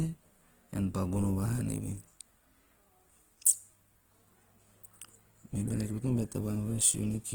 ean pa gono vahaa nieve. me bean rake nom bea tavaan vasisio nikivuan,